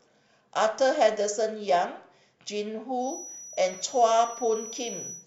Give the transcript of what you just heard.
Arthur Henderson Young Jing Hu and Chua Phung Kim